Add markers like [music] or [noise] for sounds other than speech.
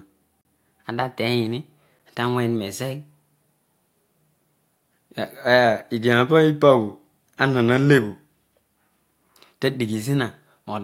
amtatenyiin amta weni ne zegh [hesitation] ediony ipabho oh ana male bho tadeghi zina movol